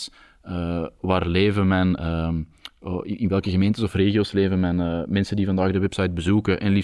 eh, waar leven mijn, ehm, oh, in welke gemeentes of regio's leven mijn eh, mensen die vandaag de website bezoeken en liefst